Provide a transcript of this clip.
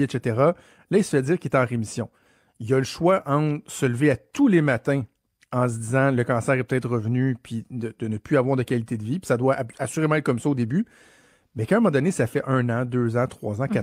etc. Là, il se fait dire qu'il est en rémission. Il a le choix entre se lever à tous les matins en se disant le cancer est peut-être revenu, puis de, ne plus avoir de qualité de vie, puis ça doit assurément être comme ça au début. Mais qu'à un moment donné, ça fait un an, deux ans, trois ans, quatre